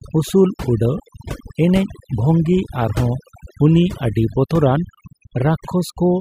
ᱩᱥᱩᱞᱼᱩᱰᱟᱹᱜ ᱮᱱᱮᱡ ᱵᱷᱚᱝᱜᱤ ᱟᱨᱦᱚᱸ ᱩᱱᱤ ᱟᱹᱰᱤ ᱵᱚᱛᱚᱨᱟᱱ ᱨᱟᱠᱠᱷᱚᱥᱠᱚ